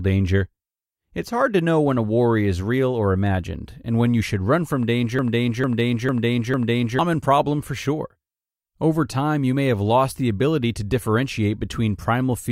danger? It's hard to know when a worry is real or imagined, and when you should run from danger common problem for sure. Over time, you may have lost the ability to differentiate between primal